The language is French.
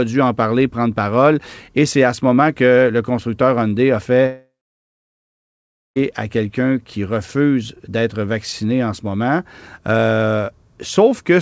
dû en parler, prendre parole, et c'est à ce moment que le constructeur Hyundai a fait à quelqu'un qui refuse d'être vacciné en ce moment. Euh, sauf que